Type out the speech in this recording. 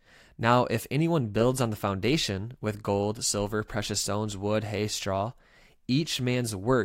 Now, if anyone builds on the foundation with gold, silver, precious stones, wood, hay, straw, each man's work